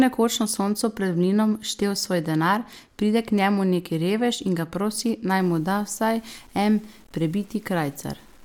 nekoč na soncu pred mlinom štel svoj denar, pride k njemu neki revež, in ga prosi, naj mu da vsaj en prebiti krajcar.